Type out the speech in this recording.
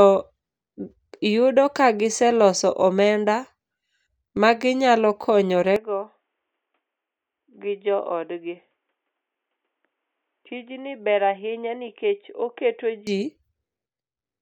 yudo ka giseloso omenda maginyalo konyorego gi joodgi. Tijni ber ahinya nikech oketo jii